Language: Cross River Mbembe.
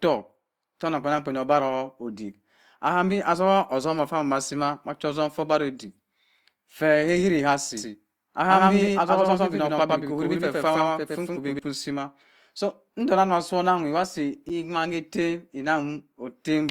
otonong kpenang kpen oboro udik ahambi otogho otom obaro udik ahambi asoho osom boh fah ama asi mah acho otom foh abaro udik feh keri hiri hasi ahambi atosho osom fi obinokpabi ohiribi feh fah feh fum kwu binsima so ndona na asi onanghe wah asi ewan etem enanghem otem